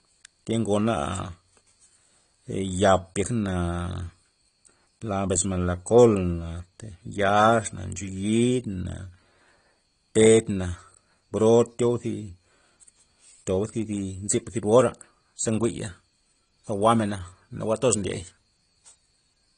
thia ngona yap yekney na, la mbesmen la kolna yaxna', ncheyidna', tedna' bro thi'oba zi toba' zi- zip ora' ze nguya', jwa'n jwa'mena, nawue toz ndie'y.